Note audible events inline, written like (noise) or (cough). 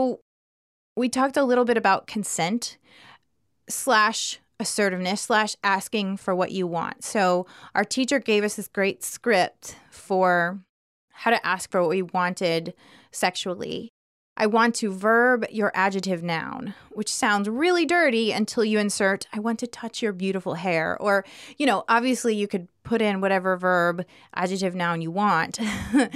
we talked a little bit about consent slash assertiveness slash asking for what you want. So our teacher gave us this great script for how to ask for what we wanted sexually. I want to verb your adjective noun, which sounds really dirty until you insert, I want to touch your beautiful hair. Or, you know, obviously you could put in whatever verb, adjective noun you want. (laughs) and